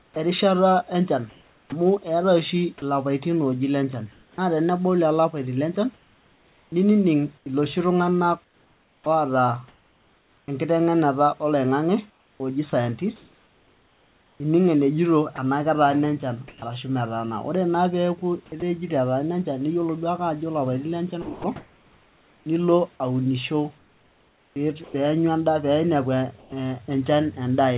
erishata enchan amu eetai oshi ilapaitin lenchan naa tenebau lelo apaitin lenchan nining' iloshi tung'anak oota enkiteng'enare oloing'ang'e ooji scientists pee ining' enejito enaa ketaana enchan enaa metaana ore naa pee eeku etejito etaana enchan niyiolou naaduo ake ajo ilapaitin lenchan kulo nilo aunisho pee inepu enchan endaa